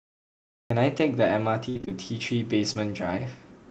can I take the M R T to T three Basement Drive